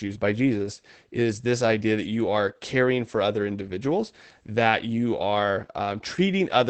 used by Jesus, is this idea that you are caring for other individuals, that you are um, treating